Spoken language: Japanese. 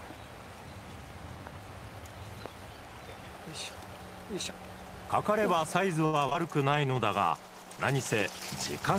いしょよいしょかかればサイズは悪くないのだが何せ時間